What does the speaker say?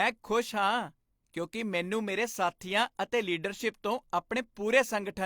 ਖੁਸ਼ ਹਾਂ ਕਿਉਂਕਿ ਮੈਨੂੰ ਮੇਰੇ ਸਾਥੀਆਂ ਅਤੇ ਲੀਡਰਸ਼ਿਪ ਤੋਂ ਆਪਣੇ ਪੂਰੇ ਸੰਗਠਨ